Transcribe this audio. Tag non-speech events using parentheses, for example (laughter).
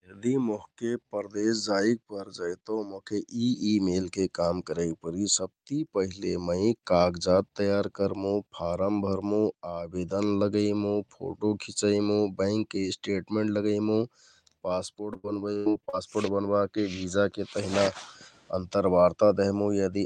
यदि मोहके परदेश जाइक परजाइ तो मोहके यि यि मेलके काम करकपरि । सबति पहिले मै काजजात तयार करमुँ । फारम भरमुँ, आवेदन लगैमुँ, फोटो खिँचैमुँ, बैंकके स्टेटमेन्ट लगैमुँ, पासपोर्ट बनबेमुँ (noise) पासपोर्ट बनबाके बिजाके तेहना (noise) अन्तरबार्ता देहमुँ । यदि